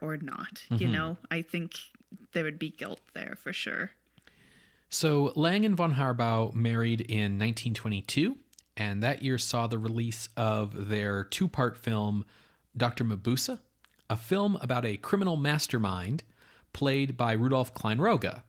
or not. Mm-hmm. You know, I think there would be guilt there for sure. So Lang and von Harbou married in 1922, and that year saw the release of their two part film, Dr. Mabuse, a film about a criminal mastermind played by Rudolf Klein-Rogge.